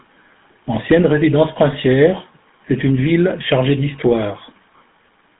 Ancienne résidence princière, c'est une ville chargée d'histoire.